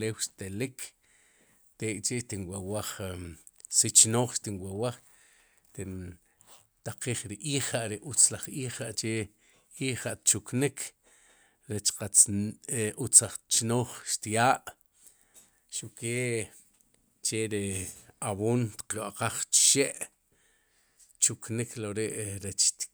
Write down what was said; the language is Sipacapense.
ulew telik, tek'chi'xtinwawaj, si chnooj, xtin wawaj, xtin taqij ri ija' ri utz laj ija' che ija'tchuknik, rech qatz utz laj chnooj xtyaa xuq kee cheri ab'oom xtiq ya'qaj txe' tchuknik lo ri rech